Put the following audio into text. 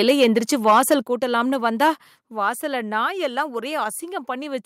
எந்திரிச்சு வாசல் கூட்டலாம்னு வந்தா வாசல்ல நாய் எல்லாம் ஒரே அசிங்கம் பண்ணி